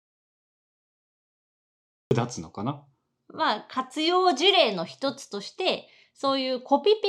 立つのかなまあ、活用事例の一つとして、そういうコピペ